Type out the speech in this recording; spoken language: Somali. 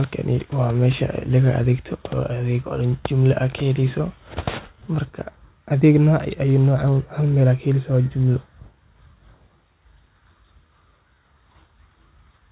weyn ee magaalada dhexdiisa ku yaalla waa meel aad u ballaaran oo laga helo noocyo kala duwan oo badeecooyin ah oo ay dadka deegaanka si fudud ugu iibsan karaan baahiyahooda maalinlaha ah. Marka qofka uu soo galo suuqaas, wuxuu arki karaa qaybaha kala duwan sida raashinka, khudaarta, hilibka, iyo caanaha, kuwaas oo